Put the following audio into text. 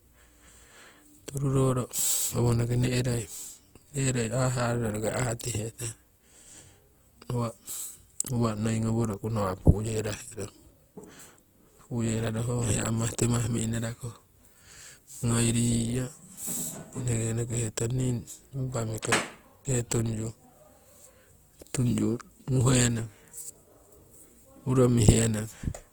Tururoro howonoki ne'roi, ne'eroi aah haruro roki atihe tong nawa' uwa noi ngowo roku nawa' pu'yee raherong pu'yeraro ho hiya amah timah mi'naraku ngoiriyo eneke ko nokihetong nii impa mikong ree tunyu muhenong, muro mihenong.